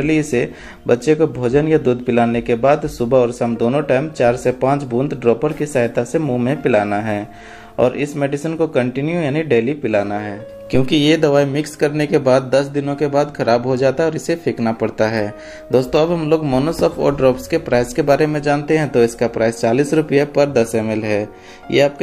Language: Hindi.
इसे बच्चे को भोजन या दूध पिलाने के बाद सुबह और शाम दोनों टाइम चार से पाँच बूंद ड्रॉपर की सहायता से मुँह में पिलाना है और इस मेडिसिन को कंटिन्यू यानी डेली पिलाना है क्योंकि ये दवाई मिक्स करने के बाद 10 दिनों के बाद ख़राब हो जाता है और इसे फेंकना पड़ता है दोस्तों अब हम लोग मोनोसफ और ड्रॉप्स के प्राइस के बारे में जानते हैं तो इसका प्राइस चालीस रुपये पर 10 एम है ये आपके